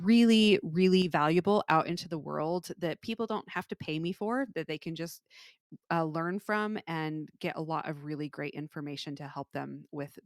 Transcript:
really really valuable out into the world that people don't have to pay me for that they can just uh, learn from and get a lot of really great information to help them with